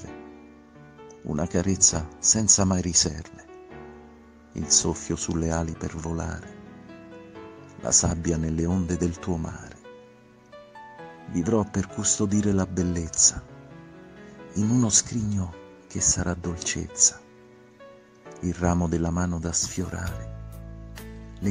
una carezza senza mai riserve, il soffio sulle ali per volare, la sabbia nelle onde del tuo mare. Vivrò per custodire la bellezza in uno scrigno che sarà dolcezza, il ramo della mano da sfiorare,